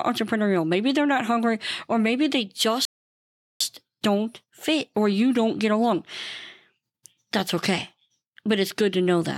entrepreneurial. Maybe they're not hungry or maybe they just don't fit or you don't get along. That's okay. But it's good to know that.